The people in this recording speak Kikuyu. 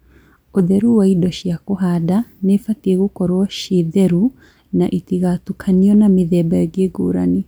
ũtheru wa indo. Indo cia kũhanda nĩibatie gũkorwo ciĩ theru na itigatũkanio na mĩthemba ĩngĩ ngũrani